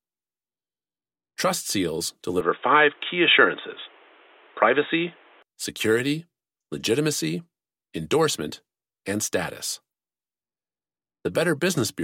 Trust seals deliver five key assurances privacy, security, legitimacy, endorsement, and status. The Better Business